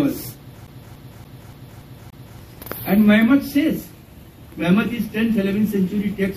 And Mehmet says, Mehmet is 10th, 11th century text